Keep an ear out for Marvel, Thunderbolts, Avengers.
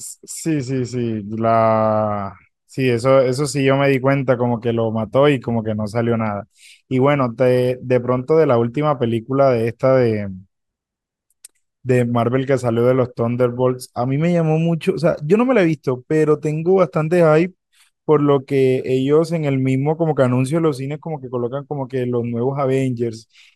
s- Sí, sí, sí. La sí, eso, eso sí yo me di cuenta, como que lo mató y como que no salió nada. Y bueno, te, de pronto de la última película de esta de de Marvel que salió de los Thunderbolts. A mí me llamó mucho, o sea, yo no me la he visto, pero tengo bastante hype por lo que ellos en el mismo como que anuncio de los cines como que colocan como que los nuevos Avengers